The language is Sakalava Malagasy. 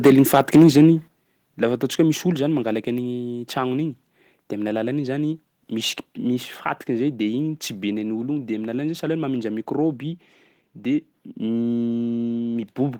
tantely iny fatikiny igny zany lafa ataontsika hoe misy olo zany mangalaky an'igny tragnon'igny, de amin'ny alalan'igny zany misy k- misy fatikiny zay de igny tribihiny an'olo io de amin'ny alalany sahala hoe mamindra mikrôby de miboboky